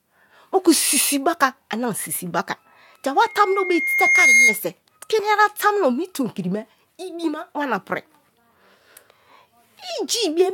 moku si̱si̱ buka ane ani sìsi̱ te wa tamuno be̱ tekeai muno se̱ kini yana tamuno mi tom kiri me ibima wana pri. Inji bien